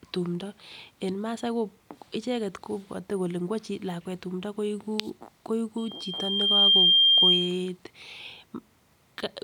tumdo en masaek icheket kobwote kole igwo lakwet tumdo koiku chito nekokoet